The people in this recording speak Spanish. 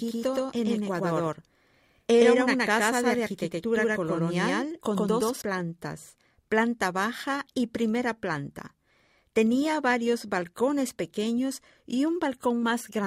Quito, en Ecuador. Era una casa de arquitectura colonial con dos plantas, planta baja y primera planta. Tenía varios balcones pequeños y un balcón más